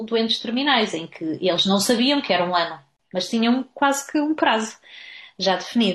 doentes terminais, em que eles não sabiam que era um ano, mas tinham quase que um prazo já definido,